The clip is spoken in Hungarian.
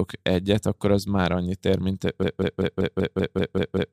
egyet, akkor az már annyit ér, mint